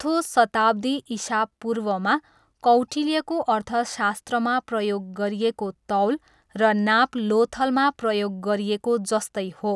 शताब्दी इसापूर्वमा कौटिल्यको अर्थशास्त्रमा प्रयोग गरिएको तौल र नाप लोथलमा प्रयोग गरिएको जस्तै हो।